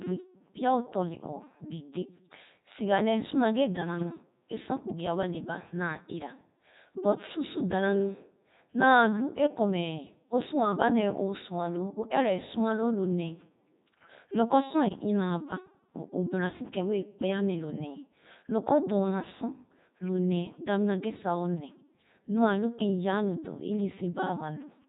pya o tɔ̄ siga nee su naghe dana nu e sor kpugi awa le ba naa ɛra but soso dana nu naa lu e kumɛ o su aa ba nee o sua loo o ɛrɛ sua loo lo nee lo kor sor e ina ba o obara si ken wɛɛ kpe anee lo nee lo kor doma sor lo nee dana naghe sa o nee nu alu ken iyaa nu ilu si lo